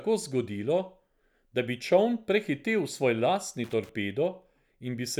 tako zgodilo, da bi čoln prehitel svoj lastni torpedo in bi